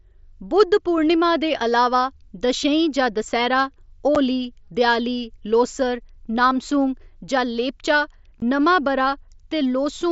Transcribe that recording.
बुद्ध पूर्णिमा दे अलावा, दशईं जां दसैह्‌‌रा, होली, देआली, लोसर, नामसूंग जां लेपचा नमां ब'रा ते लोसूंग